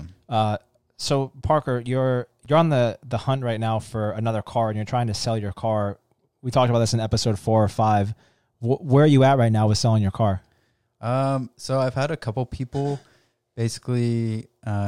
Uh, so Parker, you're you're on the the hunt right now for another car, and you're trying to sell your car. We talked about this in episode four or five. W- where are you at right now with selling your car? Um, so I've had a couple people basically uh,